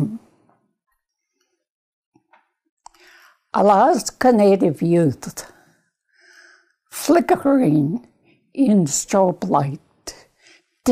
Alaska Native youth flickering in strobe light,